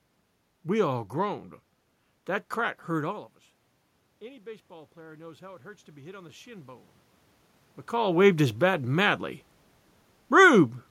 we all groaned. That crack hurt all of us. Any baseball player knows how it hurts to be hit on the shin bone. McCall waved his bat madly. Rube!